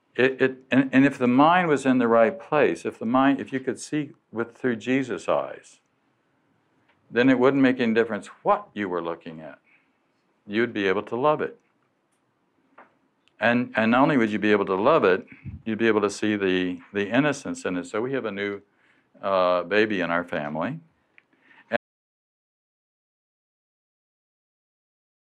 It, it, and, and if the mind was in the right place, if the mind, if you could see with through Jesus' eyes, then it wouldn't make any difference what you were looking at. You'd be able to love it. And, and not only would you be able to love it, you'd be able to see the, the innocence in it. So we have a new uh, baby in our family, and